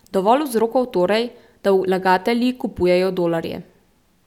Dovolj vzrokov torej, da vlagatelji kupujejo dolarje.